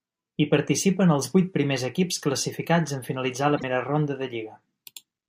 Hi participen els vuit primers equips classificats en finalitzar primera ronda de lliga.